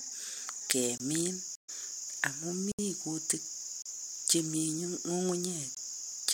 kemin. Amuu mi kutik chemii ng'ung'unyek che